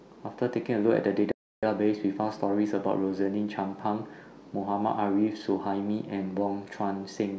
after taking A Look At The Database We found stories about Rosaline Chan Pang Mohammad Arif Suhaimi and Wong Tuang Seng